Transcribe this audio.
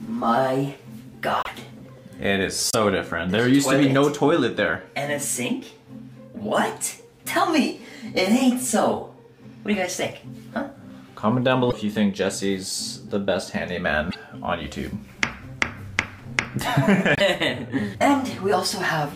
my God. It is so different. There's there used to be no toilet there. And a sink? What? Tell me it ain't so. What do you guys think? Huh? Comment down below if you think Jesse's the best handyman on YouTube. and we also have